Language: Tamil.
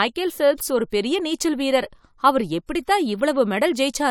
மைக்கேல் ஃபெல்ப்ஸ் ஒரு பெரிய நீச்சல் வீரர். அவர் எப்படி தான் இவ்வளவு மெடல் ஜெயிச்சாரோ